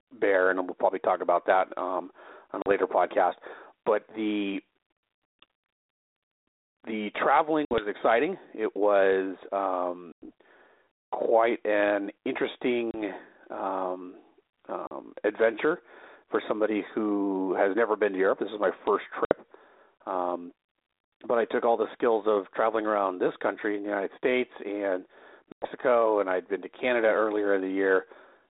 bear, and we'll probably talk about that. Um, on later podcast. But the the traveling exciting. It was um, quite an interesting um, um, adventure for somebody who has never been to Europe. This is my first trip. Um, but I took all the skills of traveling around this country in the United States and Mexico, and I'd been to Canada earlier in the year.